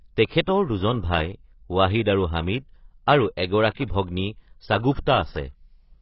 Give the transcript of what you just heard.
তেখেতৰ দুজন ভাই, ৱাহিদ আৰু হামিদ, আৰু এগৰাকী ভগ্নী ছাগুফতা আছে।